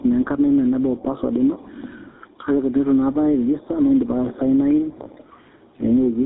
naa enkarna ino arashu password ino. Kake teneitu noo opa airegisto naa indim aisaina in, niregista